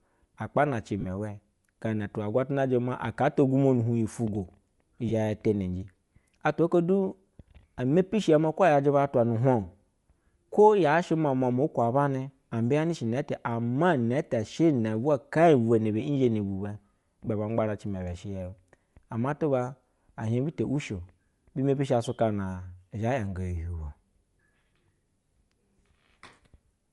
zhe na ti iwɛ agwatana jemɛ maa, aka ata gwumwanu hug iyi. Ifwugwo zhe ya teneji. Atwa oko du emepi shi yaa maa kwo a yajɛ atwa nunhwa o. Kwo yaa shɛ ine ɛtɛ o. Ama inel ɛtɛ shɛ bwɛ kanye bwa nɛ bee nyizhe ne evwi ubwa, ibɛ baa ngbane maa ibɛ shɛ yeu. Ama tuba ɛ hiɛj bi te wi shi o bi mepi shi aswuka na zhe yango uhinihiu buo